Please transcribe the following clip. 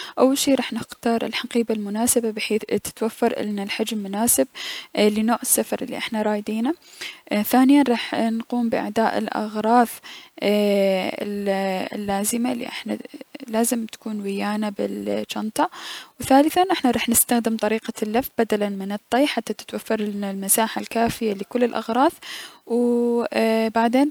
اول شي راح نختار الحقيبة المناسبة بحيث اي- تتوفر النا الحجم المناسب اي- لنوع السفر الي احنا رايدينه، اي- ثانيا راح نقوم بأعداء الأغراض ايي- اللازمة الي احنا لازم تكون ويانا بال جنتة و ثالثا احنا راح نستخدم طريقة اللف بدلا من الطي حتى تتوفر النا المساحة الكافية لكل الأغراض و بعدين